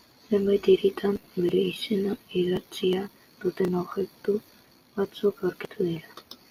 Zenbait hiritan, bere izena idatzia duten objektu batzuk aurkitu dira.